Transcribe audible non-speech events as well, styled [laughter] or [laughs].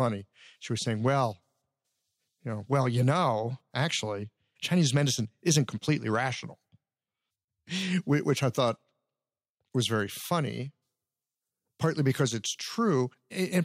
funny. She was saying, Well, you know, well, you know, actually, Chinese medicine isn't completely rational, [laughs] which I thought was very funny, partly because it's true, and